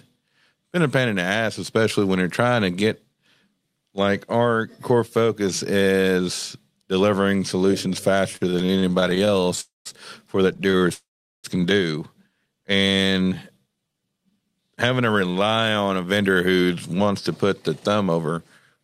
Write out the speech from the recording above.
been a pain in the ass, especially when you're trying to get like our core focus is delivering solutions faster than anybody else for that doers can do, and having to rely on a vendor who wants to put the thumb over